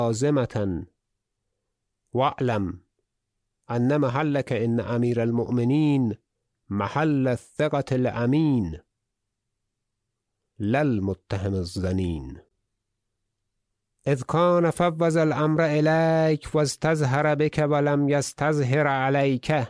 لازمة واعلم أن محلك إن أمير المؤمنين محل الثقة الأمين لا المتهم الظنين إذ كان فوز الأمر إليك واستظهر بك ولم يستظهر عليك